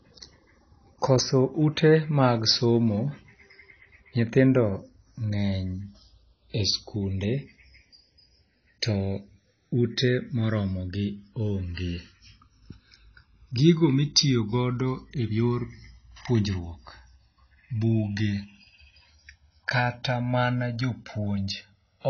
Koso ute mag somo nyithindo ng'eny eskunde to ute moromogi onge. Gigo mitiyogo godo eyor puonjruok, buge kata mana jopuonj